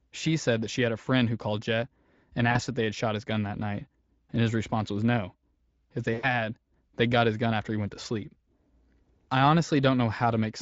she said that she had a friend who called Jet and asked if they had shot his gun that night, and his response was no. If they had, they got his gun after he went to sleep. I honestly don't know how to make